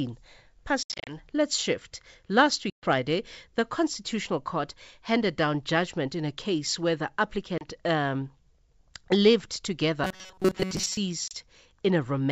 Past 10, let's shift. Last week, Friday, the Constitutional Court handed down judgment in a case where the applicant um, lived together with the deceased in a